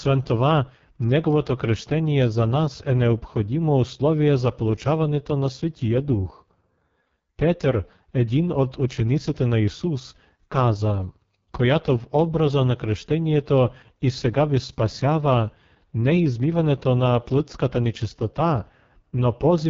Освен това, Неговото крещение за нас е необходимо условие за получаването на Святія Дух. Петер, един от учениците на Ісус, каза, «Коятов образа на крещението і сегави спасява, не измиването на плицката нечистота, но позива